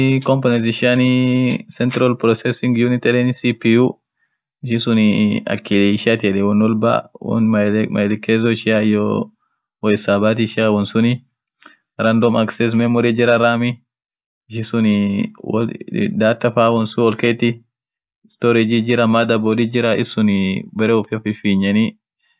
akbiri jireni, kobaan mugu sooliat jira iyoo kugu iranaat jir. mugu soolianii mugu iranati mugu lafaan hadeeten. mugu iranaat jira mugu kubeen kasneketen isun ak kobaan siira hinbuun kubeen fan kabde suunt jirai sooliaf iyo